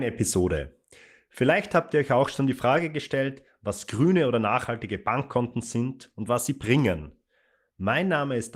Episode. Vielleicht habt ihr euch auch schon die Frage gestellt, was grüne oder nachhaltige Bankkonten sind und was sie bringen. Mein Name ist